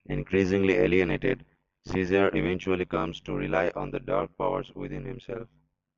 Increasingly alienated, Cesare eventually comes to rely on the dark powers within himself.